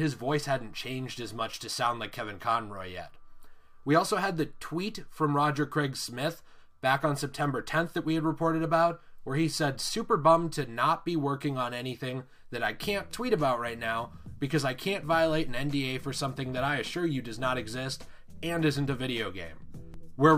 his voice hadn't changed as much to sound like Kevin Conroy yet. We also had the tweet from Roger Craig Smith back on September 10th that we had reported about, where he said, Super bummed to not be working on anything that I can't tweet about right now because I can't violate an NDA for something that I assure you does not exist and isn't a video game. Where